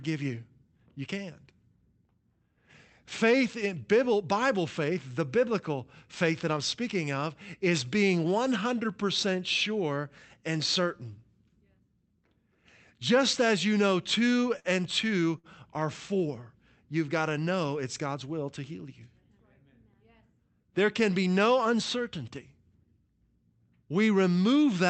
forgive you? You can Faith in Bible faith, the biblical faith that I'm speaking of, is being 100% sure and certain. Just as you know two and two are four, you've got to know it's God's will to heal you. There can be no uncertainty. We remove that